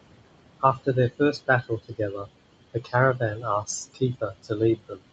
After their first battle together, the Caravan asks Keifer to lead them.